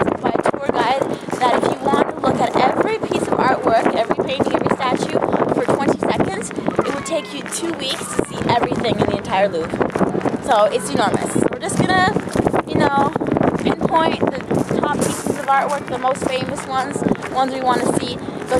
by a tour guide that if you want to look at every piece of artwork, every painting, every statue, for 20 seconds, it would take you two weeks to see everything in the entire Louvre. So it's enormous. So we're just gonna, you know, pinpoint the top pieces of artwork, the most famous ones, ones we want to see, Go